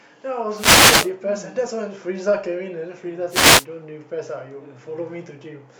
then I was really got depress that's when Friza came in man then Friza said eh don't depress ah you follow me to gym